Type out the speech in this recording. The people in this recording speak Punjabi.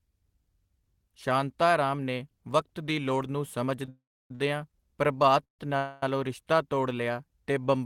ਸ਼ਾਂਤਾਰਾਮ ਨੇ ਵਕਤ ਦੀ ਲੋੜ ਨੂੰ ਸਮਝਦਿਆਂ ਪ੍ਰਭਾਤ ਨਾਲੋਂ ਰਿਸ਼ਤਾ ਤੋੜ ਲਿਆ ਤੇ